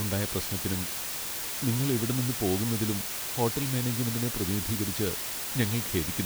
ഉണ്ടായ പ്രശ്നത്തിനും, നിങ്ങൾ ഇവിടെ നിന്ന് പോകുന്നതിലും ഹോട്ടൽ മാനേജ്മെന്റിനെ പ്രതിനിധീകരിച്ച്, ഞങ്ങൾ ഖേദിക്കുന്നു.